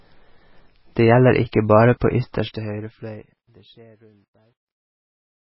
Det gjelder ikke bare på ytterste høyre fløy, det skjer rund baut.